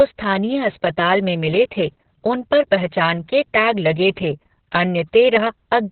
स्थानीय अस्पताल में मिले थे, उन पर पहचान के टैग लगे थे, अन्य तेरह